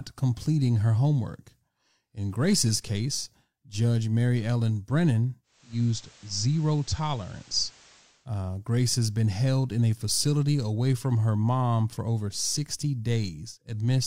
completing her homework. In Grace's case, Judge Mary Ellen Brennan used zero tolerance. Uh, Grace has been held in a facility away from her mom for over 60 days amidst